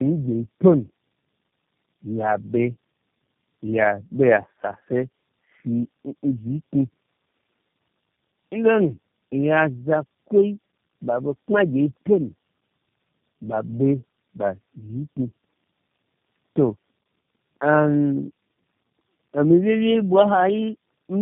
n gyei pe nu yaɓe yasase fyi n zhi knyi nlonu oya zakwoi ɓaɓei kpma n gei pe nu ɓaɓe ɓa zhin knyi to omi wyei wyei ɓwa n hayi